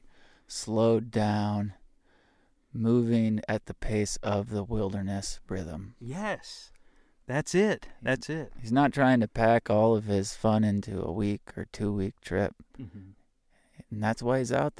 slowed down moving at the pace of the wilderness rhythm. Yes. That's it. That's it. He's not trying to pack all of his fun into a week or two week trip. Mm-hmm. And that's why he's out